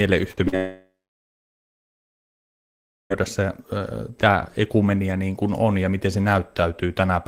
mieleyhtymiä pöydässä äh, e, tämä ekumenia niin kuin on ja miten se näyttäytyy tänä